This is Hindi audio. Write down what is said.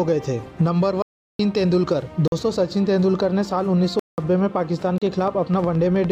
गए थे नंबर वन सचिन तेंदुलकर दोस्तों सचिन तेंदुलकर ने साल उन्नीस में पाकिस्तान के खिलाफ अपना वनडे में